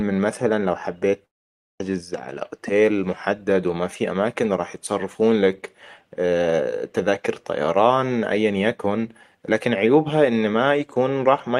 من مثلًا لو حبيت تحجز على اوتيل محدد وما في أماكن راح يتصرفون لك. تذاكر الطيران اياً يكن لكن عيوبها إن ما يكون راح ما